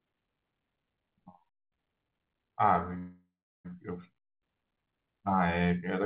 Ah, eu Ah, é, era